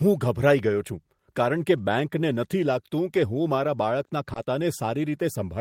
હું ગભરાઈ ગયો છું, કારણ કે બેંકને નથી લાગતું કે હું મારા બાળકના ખાતાને સારી રીતે સંભાળી